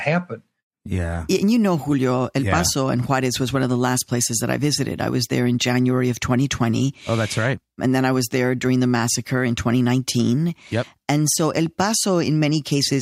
happen. Yeah. And you know, Julio, El yeah. Paso and Juarez was one of the last places that I visited. I was there in January of 2020. Oh, that's right. And then I was there during the massacre in 2019. Yep. And so El Paso, in many cases,